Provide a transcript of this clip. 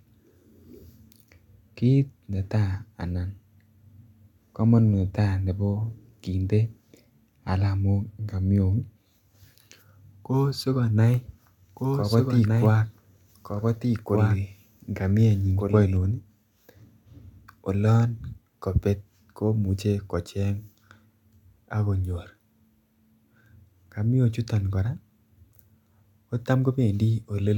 kit netai ko kinde kamanut alamok ngamiok ko asi konai kabatik kole ngamienyin ko ainon olon kobet komuche kocheng ak konyor ngamiochuto ko Tam kobendi